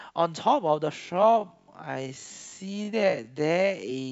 on top of the shop I see that there